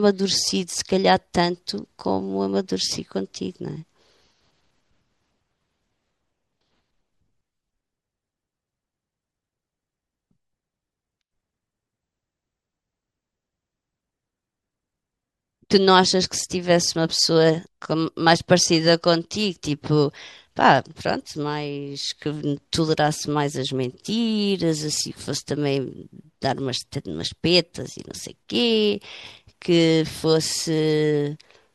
amadurecido, se calhar, tanto como amadureci contigo, não é? Tu não achas que se tivesse uma pessoa com- mais parecida contigo, tipo, pá, pronto, mais que tolerasse mais as mentiras, assim, que fosse também dar umas, te- umas petas e não sei quê, que fosse